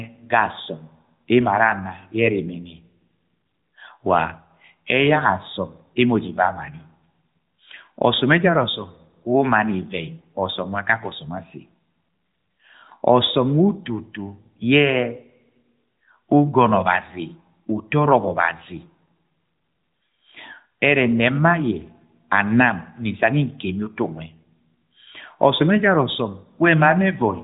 ga asọm emo ara a na ye ẹrimini, wa eyak asọm emo ja ivẹi amani. Ọsọm ejara Ọsọm we umani ivei, ọsọm ejara ọsọm we umani ivei, osọm nwẹ akakẹ ọsọm asi ọsọm we uto utu yẹ ugọnọ Ọbazi, uto ọrọbọ ọbazi e̱rẹ ẹnẹb ma ayẹ and nam nni nsang ye nkemi utu nwe. Ọsọm ẹjara ọsọm we ẹma mọ e̱voi